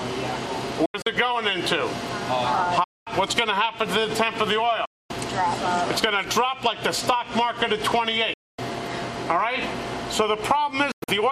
Where's it going into? Hot. What's going to happen to the temp of the oil? Drop. It's going to drop like the stock market at 28. All right? So the problem is if the